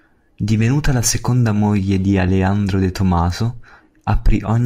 Divenuta la seconda moglie di Alejandro De Tomaso, aprì ogni